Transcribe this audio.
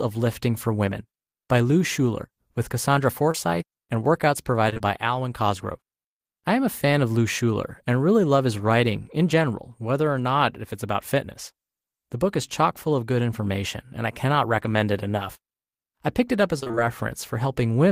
of Lifting for Women by Lou Schuler, with Cassandra Forsythe and workouts provided by Alwyn Cosgrove. I am a fan of Lou Schuler and really love his writing in general, whether or not if it's about fitness. The book is chock full of good information, and I cannot recommend it enough. I picked it up as a reference for helping